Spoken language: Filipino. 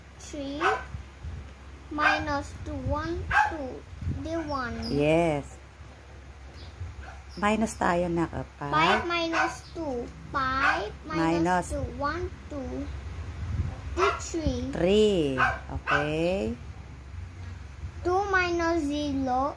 3 minus 2, 1, 2. Di 1. Yes. Minus tayo na kapag. 5 minus 2. 5 minus, 2. 1, 2. 3. 3. Okay. 2 minus 0